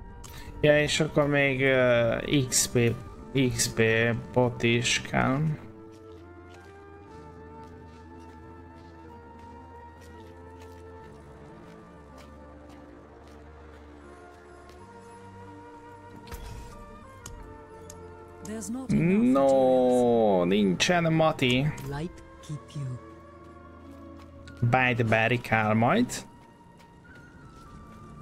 Ja, és akkor még uh, XP, XP pot is kell. No, nincsen Mati. By the majd.